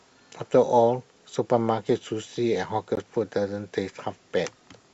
after all supermarket sushi and hawker food doesn't taste half bad